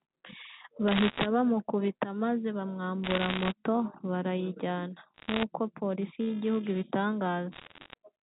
bahita bamukubita maze bamwambura moto barayijyana; nk’uko polisi y’igihugu ibitangaza